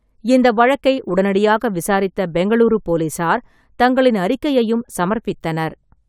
இந்த வழக்கை உடனடியாக விசாரித்த பெங்களூரு போலீசார், தங்களின் அறிக்கையையும் சமர்ப்பித்தனர்.